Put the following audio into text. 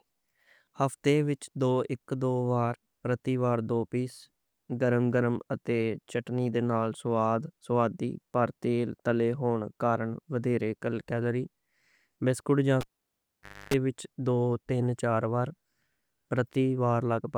ہفتے وچ دو اک دو وار، پرتی وار دو پیس، گرم گرم تے چٹنی دے نال سواد دی، پر تیل تلے ہون کارن ودھیرے کل کیلری۔